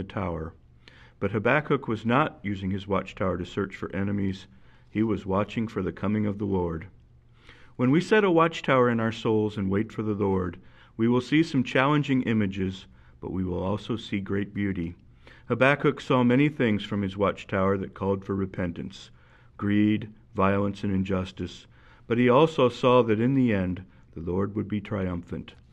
tower. But Habakkuk was not using his watchtower to search for enemies, he was watching for the coming of the Lord. When we set a watchtower in our souls and wait for the Lord, we will see some challenging images, but we will also see great beauty. Habakkuk saw many things from his watchtower that called for repentance greed, violence, and injustice, but he also saw that in the end the Lord would be triumphant.